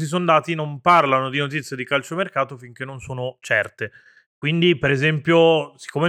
si sono dati, non parlano di notizie di calciomercato finché non sono certe. Quindi, per esempio, siccome